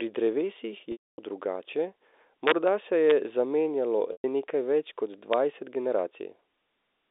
Pri drevesih drugače, morda se je zamenjalo le nekaj več kot dvajset generacij.